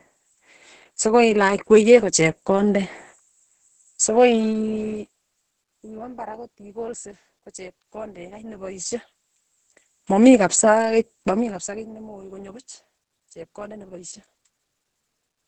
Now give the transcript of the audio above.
sokoilach kweye, ko chepkonde, sokoii iwe imbar akot pikolse, ko chepkonde kai nepaishe, mamii kapisa mamii kapisa kei nemokoi konyo puch, chepkondet nepaishe.